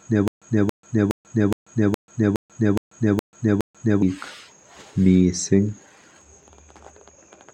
biik mising.